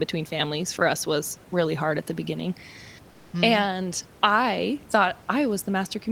between families for us was really hard at the beginning. Mm-hmm. And I thought I was the master